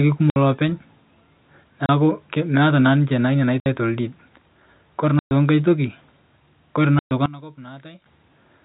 keikumo lopeny naaku meeta naa ninche nia naji title deed Kore naa aitoki nkae toki kore ana kop naatae